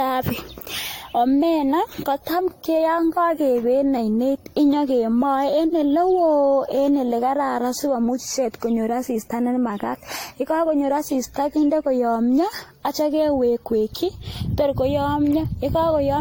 omena kotam keyomdoi beek eng oinet nyokemoei eng ole woo eng ole kararan si komuch ichek konyor asista ne makat, ye kakonyor asista kinde koyomio acha kewekweknyi tor koyomio ye kakoyomio